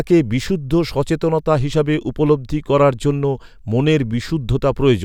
বিশুদ্ধ সচেতনতা হিসাবে উপলব্ধি করার জন্য, মনের বিশুদ্ধতা প্রয়োজন।